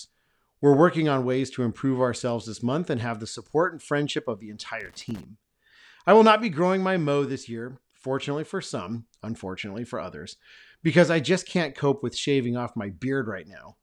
We're working on ways to improve ourselves this month and have the support and friendship of the entire team. I will not be growing my Mo this year, fortunately for some, unfortunately for others, because I just can't cope with shaving off my beard right now.